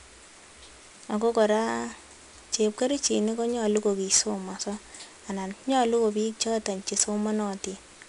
Ago kora chepkerichinik konyolu kogisomonso anan nyolu ko biik choton che somonotin